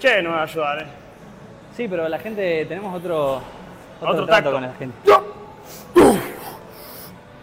escuché, no me va a ayudar, eh. Sí, pero la gente, tenemos otro, otro, trato, tacto. con la gente.